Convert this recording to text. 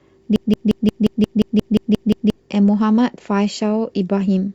Lim and Muhammad Faishal Ibrahim